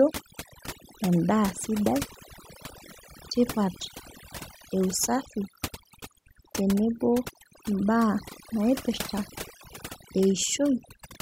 edaa sidia tipat ee usafi tenebo ibaa naipirta eishoi